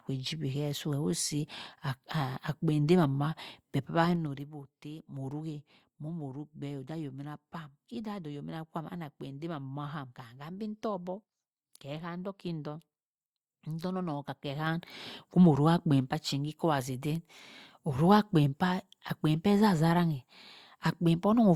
kwe jiwi heh kewo si akar akpien damanduma per kpuwa teh moh rueh teh moh moh ruk teh ayomina kwam beh deh ayo mina kpam ani akpien demamba aham kam bin tohbuk keh ehan du kin dum ndur anong okar keh hang kwo moh ruah kpien kah cha eni kwowazi eden oruahakpien kpa akpien kwezaza aranghe akpien koonong